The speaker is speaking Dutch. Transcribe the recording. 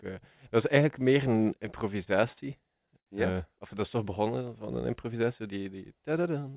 eh, dat is eigenlijk meer een improvisatie. Ja. Eh, of dat is toch begonnen van een improvisatie, die, die